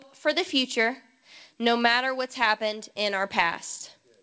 for the future no matter what's happened in our past.